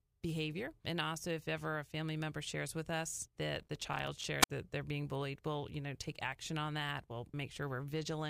behavior and also if ever a family member shares with us that the child shared that they're being bullied we'll you know take action on that we'll make sure we're vigilant